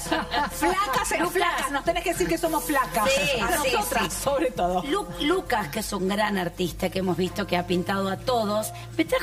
Flacas en eh, flacas. Nos tenés que decir que somos flacas. a nosotras, sobre todo. Lucas, que es un gran artista que hemos visto que ha pintado a todos, me trajo